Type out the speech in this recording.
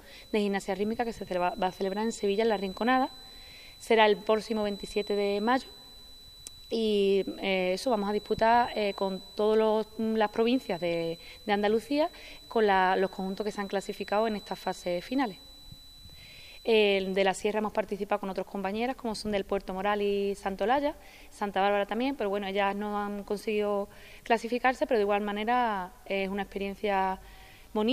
de gimnasia rítmica que se va a celebrar en Sevilla, en La Rinconada. Será el próximo 27 de mayo y eh, eso vamos a disputar eh, con todas mm, las provincias de, Andalucía con los conjuntos que se han clasificado en estas fases finales. de la Sierra hemos participado con otros compañeras, como son del Puerto Moral y Santolaya, Santa Bárbara también, pero bueno, ellas no han conseguido clasificarse, pero de igual manera eh, es una experiencia